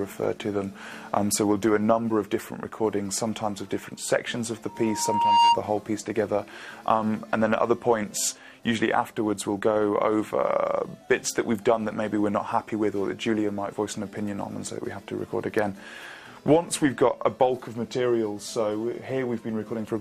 refer to them. Um, so we'll do a number of different recordings, sometimes of different sections of the piece, sometimes of the whole piece together. Um, and then at other points, usually afterwards, we'll go over bits that we've done that maybe we're not happy with or that Julia might voice an opinion on and so we have to record again. Once we've got a bulk of materials, so here we've been recording for